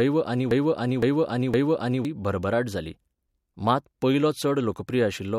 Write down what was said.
शैव भरभराट जाली, मात पयलो चड लोकप्रिय आशिल्लो